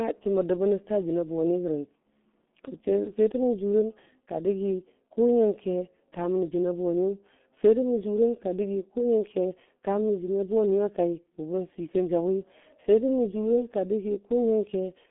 chimər də bənə sʊta jinaya bʊnirə, gən swer mən jurəng ka dəgi ku nyamke ka məni jini a buniyʊ, swer də mən jurəng ka dəyi kʊ nyanke ka mənəjiniya bʊniyu a kai wubən sii kə bən jwuwi swer dən mən jurəng ka dəgi ku nyamke